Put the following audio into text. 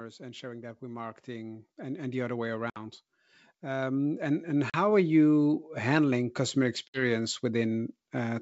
and sharing that with marketing, and and the other way around. Um, and and how are you handling customer experience within uh,